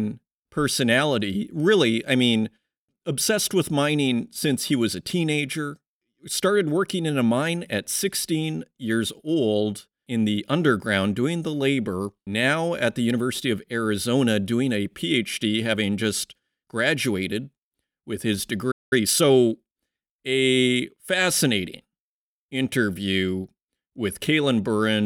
personality, really, I mean, obsessed with mining since he was a teenager started working in a mine at 16 years old in the underground doing the labor, now at the University of Arizona doing a PhD, having just graduated with his degree. So, a fascinating interview with Caelen Burand